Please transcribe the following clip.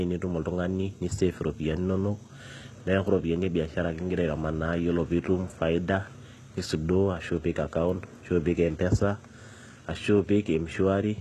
enitum oltung'ani nisef iropiyiani inonok neeku ropiyiani e biashara ake ingira aitamanaa yiolo piitum faida nisudoo ashu ipik account ashu ipik mpesa ashu ipik mshwari